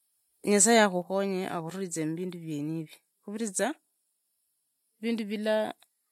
nyasaye akhukhonye akhukili mbinu vienivi, khuririza vindu